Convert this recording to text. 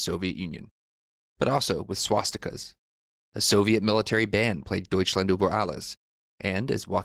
Soviet Union, but also with swastikas. A Soviet military band played Deutschland über alles, and as Joachim